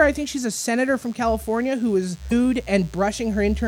I think she's a senator from California who was nude and brushing her intern's